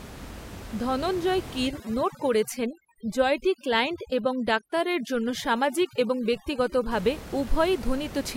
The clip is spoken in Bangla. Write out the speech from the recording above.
ধনঞ্জয় কির নোট করেছেন, জয়টি ক্লায়েন্ট এবং ডাক্তারের জন্য সামাজিক এবং ব্যক্তিগতভাবে উভয়ই ধ্বনিত